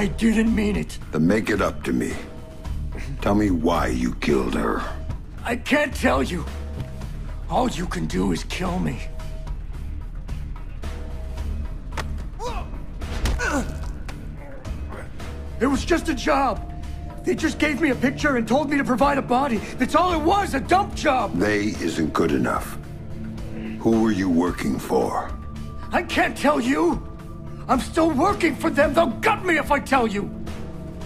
I didn't mean it. Then make it up to me. Tell me why you killed her. I can't tell you. All you can do is kill me. It was just a job. They just gave me a picture and told me to provide a body. That's all it was, a dump job. They isn't good enough. Who were you working for? I can't tell you. I'm still working for them. They'll gut me if I tell you.